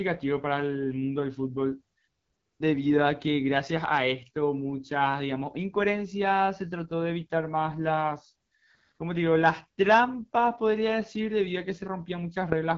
significativo para el mundo del fútbol, debido a que gracias a esto muchas, digamos, incoherencias, se trató de evitar más las, como te digo, las trampas, podría decir, debido a que se rompían muchas reglas,